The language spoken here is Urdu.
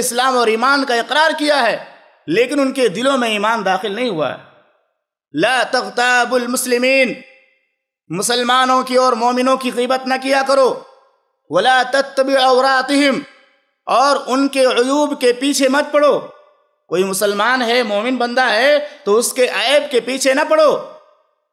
اسلام اور ایمان کا اقرار کیا ہے لیکن ان کے دلوں میں ایمان داخل نہیں ہوا ہے لا تغتاب المسلمین مسلمانوں کی اور مومنوں کی غیبت نہ کیا کرو ولا تتبع اوراتم اور ان کے عیوب کے پیچھے مت پڑو کوئی مسلمان ہے مومن بندہ ہے تو اس کے عیب کے پیچھے نہ پڑو